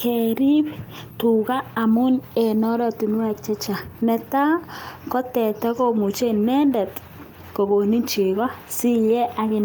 keriib Tuga ,Netai teta ngeriib kokonu